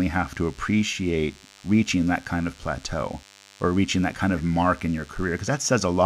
have to appreciate reaching that kind of plateau or reaching that kind of mark in your career because that says a